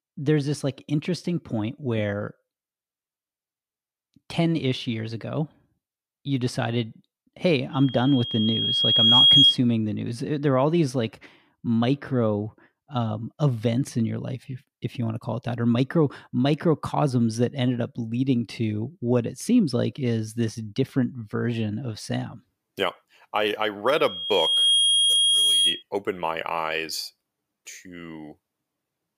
there's this like interesting point where 10-ish years ago, you decided, hey, I'm done with the news. Like, I'm not consuming the news. There are all these like micro um, events in your life, if, if you want to call it that, or micro microcosms that ended up leading to what it seems like is this different version of Sam. Yeah, I, I read a book that really opened my eyes to